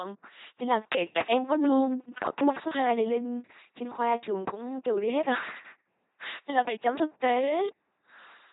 lận thế là kể cả em có nương ở cái mục số 2 thì lên trên khoa trường cũng trừ đi hết rồi nên là phải chấm thực tế